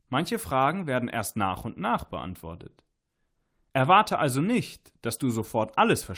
Manche Fragen werden erst nach und nach beantwortet. Erwarte also nicht, dass du sofort alles